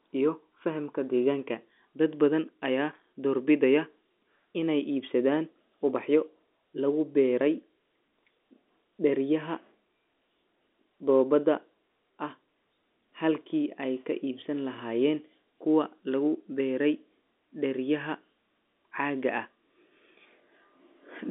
iyo fahamka deeganka dad badan ayaa door bidaaya inaay iibsadaan ubaxyo lagu beere deeryaha doobada ah halki aay ka iibsan lahayeen kuwa lagu beere deeryaha caaga ah,